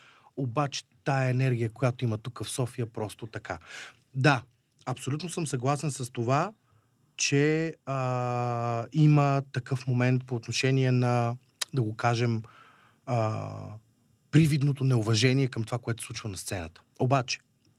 обаче тая енергия, която има тук в София, просто така. Да, абсолютно съм съгласен с това, че а, има такъв момент по отношение на, да го кажем, а, привидното неуважение към това, което се случва на сцената. Обаче,